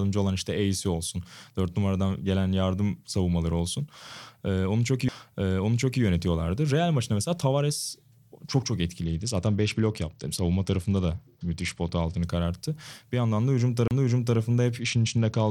olan işte AC olsun. Dört numaradan gelen yardım savunmaları olsun. Ee, onu çok iyi yönetiyorlardı. Real maçında mesela Tavares çok çok etkiliydi. Zaten 5 blok yaptım. Savunma tarafında da müthiş pota altını kararttı. Bir yandan da hücum tarafında hep işin içinde kaldı. İkili oyunlarda Tavares çok iyi